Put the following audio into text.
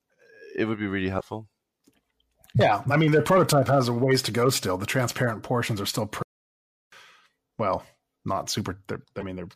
it would be really helpful. Yeah, I mean the prototype has a ways to go still. The transparent portions are still pretty, well, not super. I mean they're